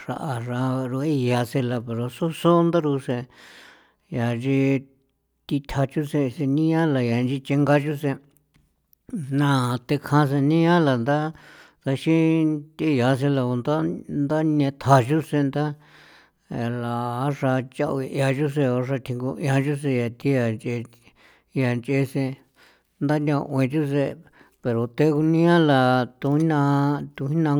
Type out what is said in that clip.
axra ro jii laseyoso sunda ruse yaa inchi thithja chuu sen se niala yaa ni chenga nchu sen naa thjekja sen niala nda ndaxin thi ya selagunda nda nethja chusen nda la xrachaoen ni xra thjingoa ya thi nchee ya nch'ee sen nda thaoen chuu sen pero te juniala tuinjna tuijna